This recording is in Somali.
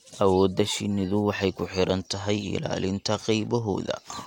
Awoodda shinnidu waxay kuxirantahay ilaalinta qaybahooda.